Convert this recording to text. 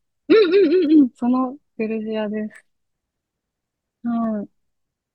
うんうんうん。そのグルジアです。